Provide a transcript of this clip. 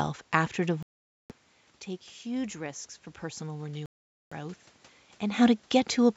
after divorce, take huge risks for personal renewal growth, and how to get to a